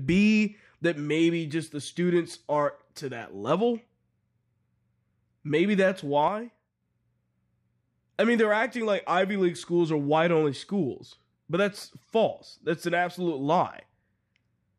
be that maybe just the students aren't to that level? Maybe that's why? I mean, they're acting like Ivy League schools are white only schools, but that's false. That's an absolute lie.